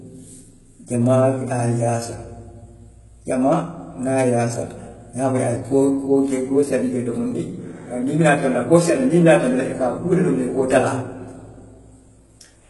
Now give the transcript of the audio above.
janniŋ a ka a yaasa. Jamaa niŋ a ye a yaasa, niŋ a ye bandi, a ye koo, koo ke, koo ye, koo siiyaandi jee domondiŋ. Bari niŋ i bi naa tabi la. koo siiyaata jee, bari niŋ i bi naa a tabi la. i ka a kuu le domondiŋ, koo ye talaa.